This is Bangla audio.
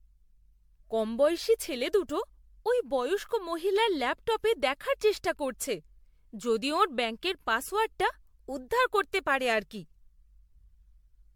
কমবয়সী ছেলে দুটো ওই বয়স্ক মহিলার ল্যাপটপে দেখার চেষ্টা করছে যদি ওঁর ব্যাঙ্কের পাসওয়ার্ডটা উদ্ধার করতে পারে আর কি!